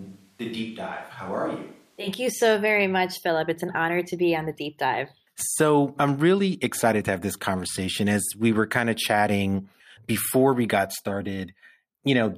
The Deep Dive. How are you? Thank you so very much, Philip. It's an honor to be on The Deep Dive. So I'm really excited to have this conversation. As we were kind of chatting before we got started, you know,